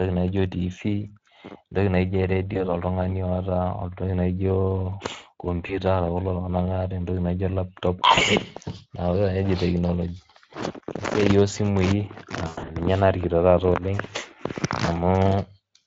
naijo tivii, entoki naijo eredio oltungani oota, entoki naijo computer to kulo tungana oata, entoki naijo laptop inatikitin taae eji technology incho iyee esimui naa nnche narikito taata oleng amu